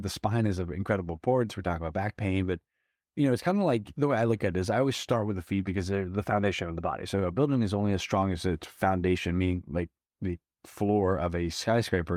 the spine is of incredible importance. We're talking about back pain, but you know, it's kind of like the way I look at it is I always start with the feet because they're the foundation of the body. So a building is only as strong as its foundation, meaning like the floor of a skyscraper